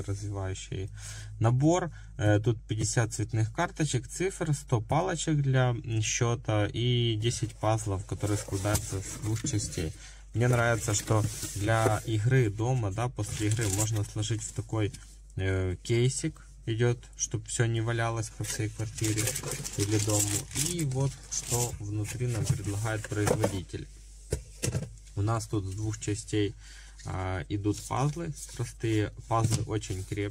развивающий набор. Э, тут 50 цветных карточек, цифр, 100 палочек для счета и 10 пазлов, которые складываются с двух частей. Мне нравится, что для игры дома, да, после игры можно сложить в такой э, кейсик, идет, чтобы все не валялось по всей квартире или дому. И вот что внутри нам предлагает производитель. У нас тут с двух частей э, а, идут пазлы, простые. Пазлы очень